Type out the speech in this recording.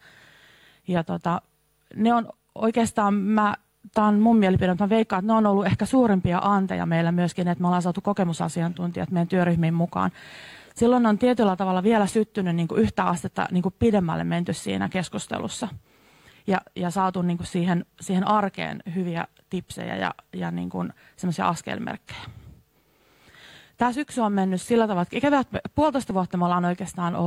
Ja tota, ne on oikeastaan, mä, tämä on mun mielipide, mutta mä veikkaan, että ne on ollut ehkä suurimpia anteja meillä myöskin, että me ollaan saatu kokemusasiantuntijat meidän työryhmiin mukaan. Silloin on tietyllä tavalla vielä syttynyt niin kuin yhtä astetta niin kuin pidemmälle menty siinä keskustelussa ja, ja saatu niin kuin siihen, siihen arkeen hyviä tipsejä ja, ja niin kuin semmoisia askelmerkkejä. Tämä syksy on mennyt sillä tavalla, että ikävä puolitoista vuotta me ollaan oikeastaan